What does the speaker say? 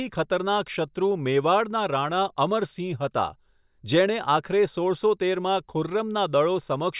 ખતરનાક શત્રુ મેવાડનાં રાણા અમરસિંહ હતાં, જેણે આખરે સોળસો તેરમાં ખુર્રમના દળો સમક્ષ